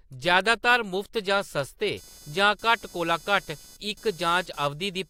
जैदातर मुफ्त जां सस्ते जां घट्ट कोला घट्ट इक जांच अवधि दी